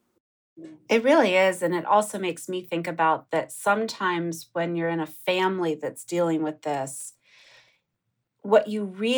It really is. And it also makes me think about that sometimes when you're in a family that's dealing with this, what you really